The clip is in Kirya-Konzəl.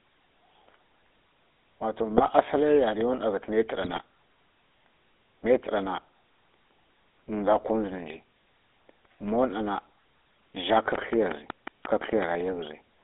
Wato ma asaliya yariya ˈwna ghǝtǝna itǝra na ma itǝra na ndwa kondzulǝ nji ma ˈwna na zha ka kǝgliya zi ka kǝgliya ra ya ghǝzi